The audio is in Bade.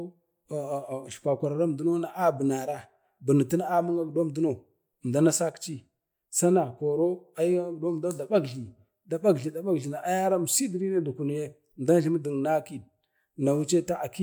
utle kwakwaru na abunara burutuna amin agɗa duno. emdan na sakci sana koro ayau emdm dani da bakjl da bakjli na ayaram si du kunu ye umdau ajlemudik nakim nawucema a